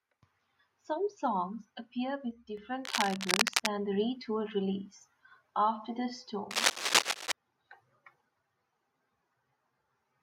Some songs appear with different titles than the re-tooled release, "After the Storm".